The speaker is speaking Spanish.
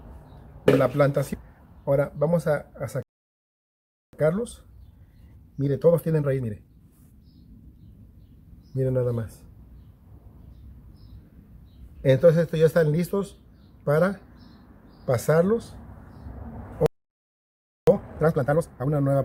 en la plantación. Ahora vamos a, a sacarlos, mire todos tienen raíz, mire. Miren nada más. Entonces estos ya están listos para pasarlos o trasplantarlos a una nueva